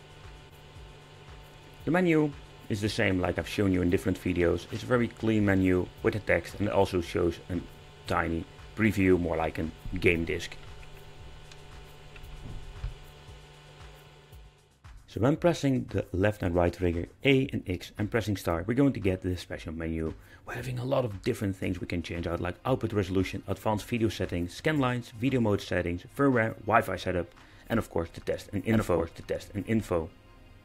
The menu it's the same like I've shown you in different videos. It's a very clean menu with a text and it also shows a tiny preview, more like a game disc. So when pressing the left and right trigger A and X and pressing start, we're going to get this special menu. We're having a lot of different things we can change out like output resolution, advanced video settings, scan lines, video mode settings, firmware, Wi-Fi setup, and of course the test and info.